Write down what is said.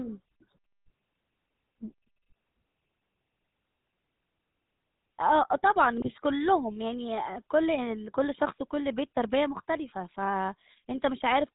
مم. اه آه، طبعا مش كلهم يعني كل كل شخص وكل بيت تربية مختلفة فانت مش عارف